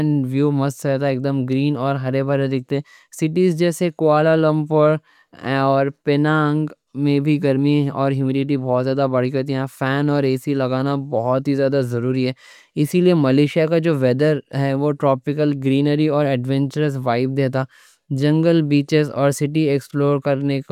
مست رہتا، اکدم گرین اور ہرے بھرے دیکھتے ہیں۔ سِٹیز جیسے کوالالمپور اور پینانگ میں بھی گرمی اور ہمیڈیٹی بہت زیادہ بڑھتی ہیں۔ فین اور اے سی لگانا بہت زیادہ ضروری ہے، اسی لئے ملیشیا کا جو ویدر ہے وہ ٹروپیکل گرینری اور ایڈونچرس وائب دیتا، جنگل، بیچز اور سِٹی ایکسپلور کرنے